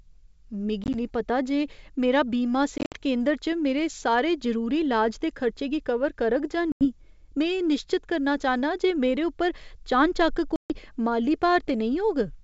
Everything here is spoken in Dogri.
मिगी निं पता जे मेरा बीमा सेह्त केंदर च मेरे सारे जरूरी लाज दे खर्चे गी कवर करग जां नेईं। में एह् निश्चत करना चाह्न्नां जे मेरे उप्पर चानचक्क माली भार ते नेईं होग।